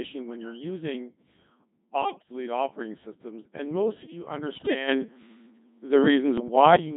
when you're using obsolete operating systems and most of you understand the reasons why you need